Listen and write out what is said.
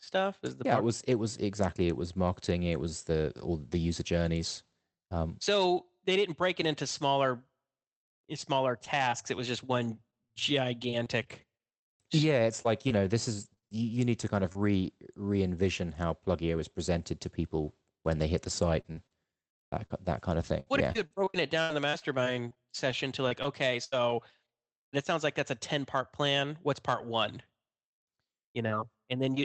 stuff? Was the yeah? Part? It was it was exactly it was marketing. It was the all the user journeys. Um, so they didn't break it into smaller smaller tasks. It was just one gigantic. Yeah, it's like you know this is you, you need to kind of re re envision how Plugio is presented to people when they hit the site and that that kind of thing. What yeah. if you had broken it down in the mastermind session to like okay so that sounds like that's a 10 part plan what's part one you know, and then you,